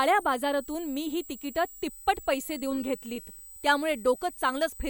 काळ्या बाजारातून मी ही तिकिटं तिप्पट पैसे देऊन घेतलीत त्यामुळे डोकं चांगलंच